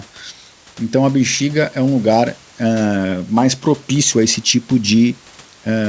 Então a bexiga é um lugar uh, mais propício a esse tipo de uh,